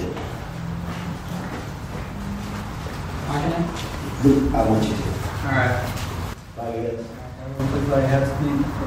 I want you to. All right. Bye,